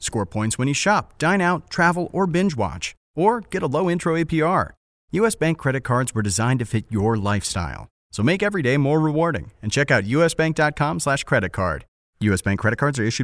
Score points when you shop, dine out, travel, or binge watch, or get a low intro APR. U.S. Bank credit cards were designed to fit your lifestyle. So make every day more rewarding and check out usbank.com slash credit card. U.S. Bank credit cards are issued